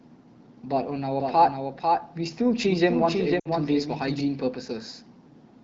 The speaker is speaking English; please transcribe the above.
but on our part we still change them once every two days for hygiene purposes